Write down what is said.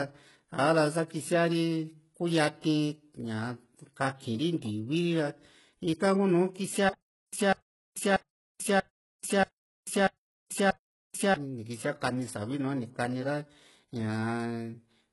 sa´ra sa kisia ri kuu yati ñaa kaki ri ntivi ri ra ika kuu nùù kisiari kisia kani savi ni kani ra ñaa